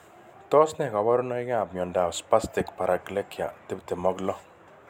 Tos ne kaborunoikab miondop spastic paraplegia 26?